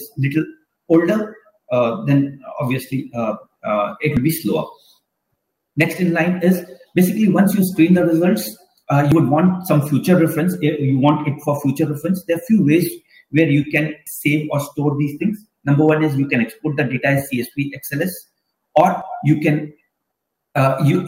little older, uh, then obviously uh, uh, it will be slower. Next in line is basically once you screen the results, uh, you would want some future reference. You want it for future reference. There are few ways where you can save or store these things. Number one is you can export the data as CSV, XLS, or you can uh, you